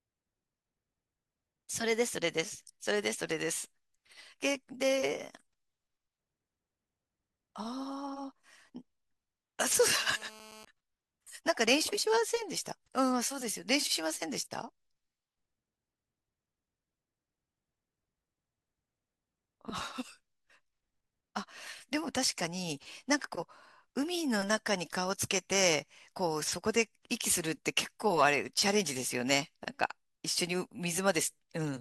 それです、それです。それです、それです。で、で、あーあ、そう、なんか練習しませんでした。うん、そうですよ。練習しませんでした。あ、でも確かになんかこう、海の中に顔つけて、こう、そこで息するって結構あれ、チャレンジですよね。なんか、一緒に水まです。うん。